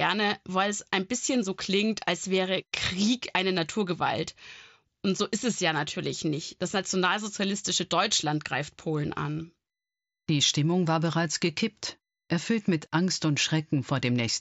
gerne, weil es ein bisschen so klingt, als wäre Krieg eine Naturgewalt. Und so ist es ja natürlich nicht. Das nationalsozialistische Deutschland greift Polen an. Die Stimmung war bereits gekippt, erfüllt mit Angst und Schrecken vor dem nächsten